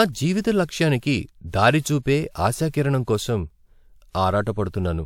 జీవిత లక్ష్యానికి దారి చూపే ఆశాకిరణం కోసం ఆరాటపడుతున్నాను.